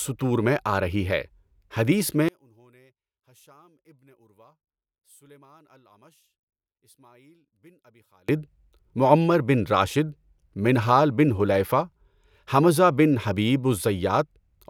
سطور میں آرہی ہے۔ حدیث میں انہوں نے Hisham ibn Urwah, Sulaiman al Amash, Ismail bin Abi Khalid, Muammar bin Rashid, Minhal bin Hulaifa, Hamza bin Habib al Zayyat